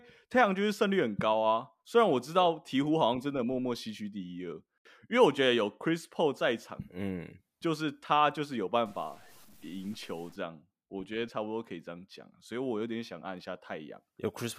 太阳就是胜率很高啊。虽然我知道鹈鹕好像真的默默西区第一了，因为我觉得有 Chris Paul 在场，嗯，就是他就是有办法赢球这样，我觉得差不多可以这样讲。所以我有点想按一下太阳。有 Chris Paul